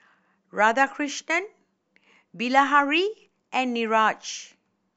Radhakrishnan Bilahari and Niraj